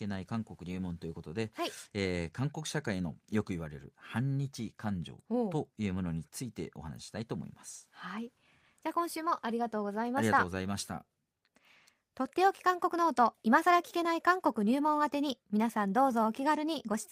けない韓国入門ということで、はい、えー、韓国社会のよく言われる反日感情というものについてお話したいと思いますはいじゃあ今週もありがとうございましたありがとうございましたとっておき韓国ノート、今更聞けない韓国入門宛てに、皆さんどうぞお気軽にご質